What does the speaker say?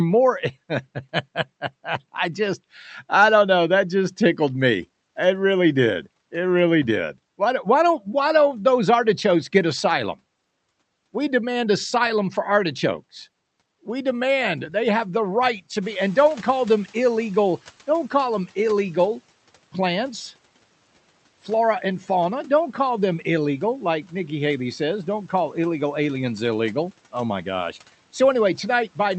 more. I just, I don't know. That just tickled me. It really did. It really did. Why why don't, why don't those artichokes get asylum? We demand asylum for artichokes. We demand they have the right to be, and don't call them illegal. Don't call them illegal plants flora and fauna. Don't call them illegal, like Nikki Haley says. Don't call illegal aliens illegal. Oh my gosh. So, anyway, tonight Biden